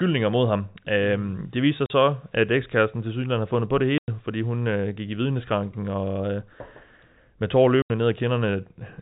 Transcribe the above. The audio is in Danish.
beskyldninger mod ham. Øh, det viser sig så, at ekskæresten til Sydland har fundet på det hele, fordi hun øh, gik i vidneskranken og øh, med tårer løbende ned ad kinderne